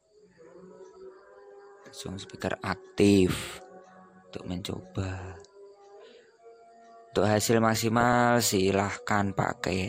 langsung speaker aktif untuk mencoba untuk hasil maksimal silahkan pakai